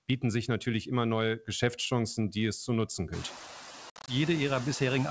bieten sich natürlich immer neue Geschäftschancen, die es zu nutzen gilt. Jede ihrer bisherigen